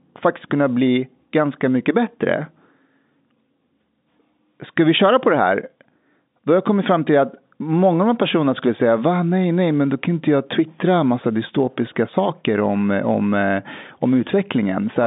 faktiskt kunna bli ganska mycket bättre. Ska vi köra på det här? Då har jag kommit fram till att många av de personerna skulle säga, va nej nej, men då kan inte jag twittra massa dystopiska saker om, om, eh, om utvecklingen. Så här,